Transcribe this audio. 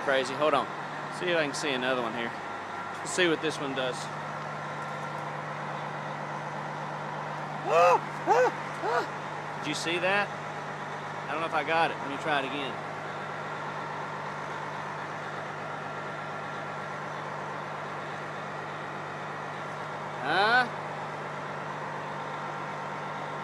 crazy. Hold on. See if I can see another one here. Let's see what this one does. Did you see that? I don't know if I got it. Let me try it again. Huh?